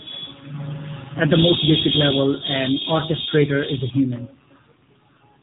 At the most basic level, an orchestrator is a human.